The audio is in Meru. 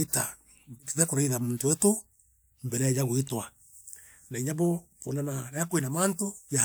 gwita mbitite i kuraitha muuntu etu, mbere eeja gwitwa na inya bo twonanaa riria kwina mantu ja